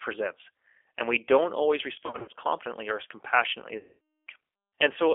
presents. And we don't always respond as confidently or as compassionately like. And so